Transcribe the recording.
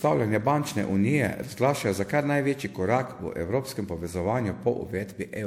Vzpostavljanje bančne unije razglašajo za kar največji korak v evropskem povezovanju po uvedbi